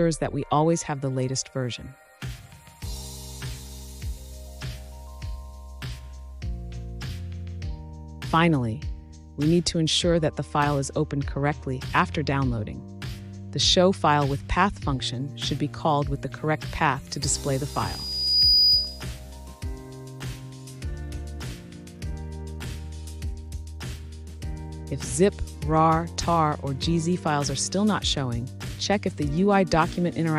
that we always have the latest version. Finally, we need to ensure that the file is opened correctly after downloading. The show file with path function should be called with the correct path to display the file. If zip, rar, tar, or gz files are still not showing, check if the UI document